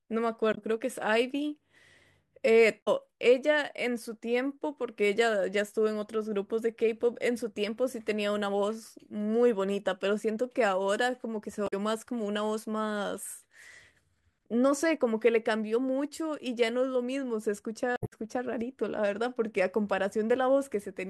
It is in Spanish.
No me acuerdo, creo que es Ivy. Eh, tipo, ella en su tiempo, porque ella ya estuvo en otros grupos de K-pop, en su tiempo sí tenía una voz muy bonita, pero siento que ahora como que se más como una voz más no sé, como que le cambió mucho y ya no es lo mismo, se escucha, escucha rarito, la verdad, porque a comparación de la voz que se